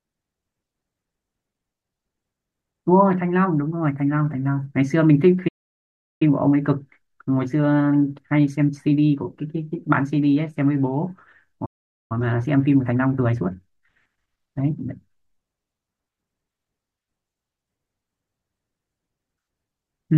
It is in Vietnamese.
đúng rồi Thanh Long đúng rồi Thanh Long Thanh Long ngày xưa mình thích phim của ông ấy cực ngày xưa hay xem CD của cái cái, cái bán CD ấy, xem với bố rồi mà xem phim của Thành Long cười suốt đấy